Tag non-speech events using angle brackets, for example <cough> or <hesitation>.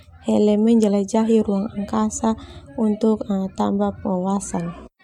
Hele menjelajahi luar angkasa untuk tambah <hesitation> wawasan ah.